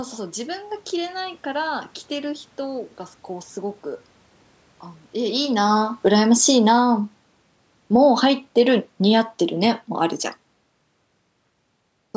うそうそう。自分が着れないから、着てる人がこうすごく、あの、え、いいな、羨ましいな、もう入ってる、似合ってるね、もうあるじゃん。